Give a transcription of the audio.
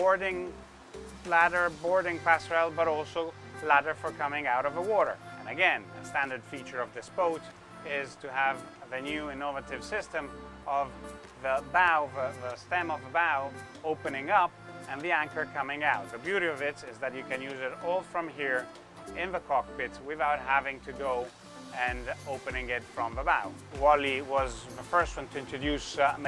boarding ladder boarding passerelle, but also ladder for coming out of the water. And again, a standard feature of this boat is to have the new innovative system of the bow, the, the stem of the bow opening up and the anchor coming out. The beauty of it is that you can use it all from here in the cockpit without having to go and opening it from the bow. Wally was the first one to introduce uh,